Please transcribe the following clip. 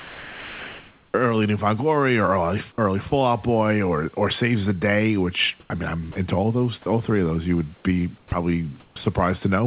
early New Found Glory or early, early Out Boy or or Saves the Day, which I mean I'm into all those all three of those. You would be probably surprised to know,